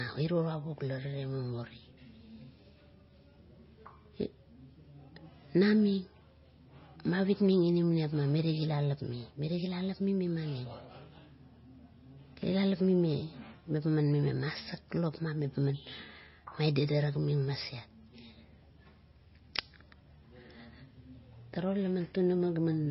iro tavuk ga rale mumuri, naming mavitming inamanip ma miri kilalap me, miri kilalap mi memani? Kilalap meba man ma sak ming lop, meba man madadarakming maset. Turuo laman tunamaga